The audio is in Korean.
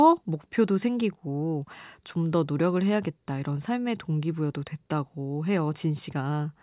목표도 생기고 좀 더 노력을 해야겠다 이런 삶의 동기부여도 됐다고 해요, 진 씨가.